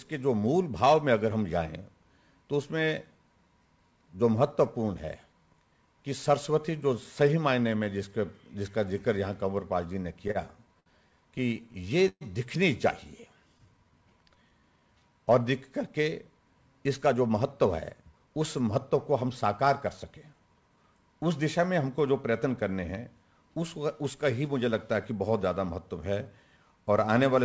इसके जो मूल भाव में अगर हम जाएं तो उसमें जो महत्वपूर्ण है कि सरस्वती जो सही मायने में जिसके जिसका जिक्र यहाँ कंवरपाल जी ने किया कि ये दिखनी चाहिए और दिख करके इसका जो महत्व है उस महत्व को हम साकार कर सकें उस दिशा में हमको जो प्रयत्न करने हैं उस उसका ही मुझे लगता है कि बहुत ज़्यादा महत्व है और आने वाले